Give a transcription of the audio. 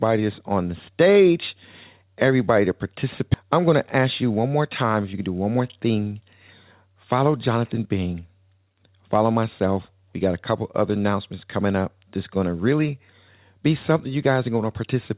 that's on the stage, everybody that participated, I'm going to ask you one more time if you can do one more thing. Follow Jonathan Bing, follow myself. We got a couple other announcements coming up that's going to really be something you guys are going to participate